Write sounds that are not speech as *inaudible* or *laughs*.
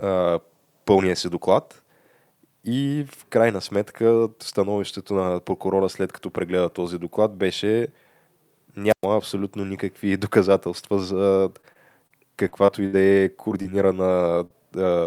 а, пълния си доклад. И в крайна сметка становището на прокурора след като прегледа този доклад беше няма абсолютно никакви *laughs* доказателства за каквато и да е координирана а,